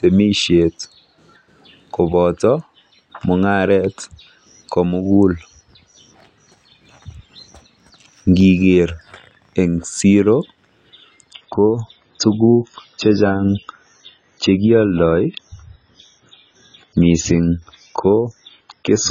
temishet kobota mung'aret komugul. Ngiker eng siro ko tukuk chechang chekialdoi mising ko